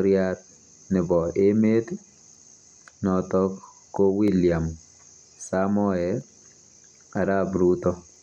nebo emet notok ko William Samoei arap Ruto.